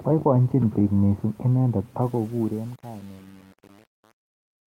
Boibojin bik mising inendet ak kokurei kainet nyi kole Mat Dan.